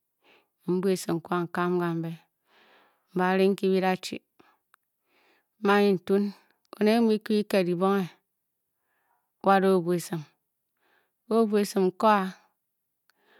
m-ba ri nki byi da-chi Fum anyi ntuun oned mu bi muu kyu kiked dibonghe wada o-o bua esim, a-o bua esim n-ko a.